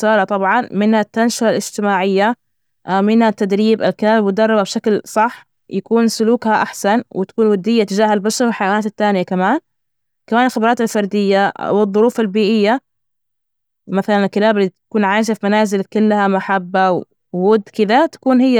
السلالة طبعا، منها التنشئة الاجتماعية منها التدريب، الكلاب المدربة بشكل صح يكون سلوكها أحسن وتكون ودية تجاه البشر، والحيوانات الثانية، كمان الخبرات الفردية والظروف البيئية. مثلا الكلاب اللي تكون عايشة في منازل، كلها محبة وود كدا، تكون هي